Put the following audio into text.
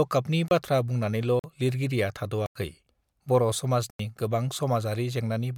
लकआपनि बाथ्रा बुंनानैल लिरगिरिया थाद आखै बर समाजनि गोबां समाजारि जेंनानि